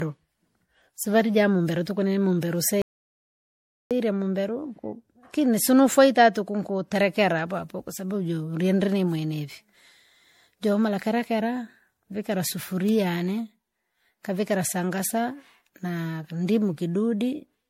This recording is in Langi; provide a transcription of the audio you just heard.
sivari jamumbero tuku nimumbero seya, seirya mumbelo uku lakini nisunofaita tuku nkuterekera apoapo kwasababu joulindrii nimwenevi. Jomiola kalekera, vikira sufuria yane, kavikira sangasa na- ndimu kidudi,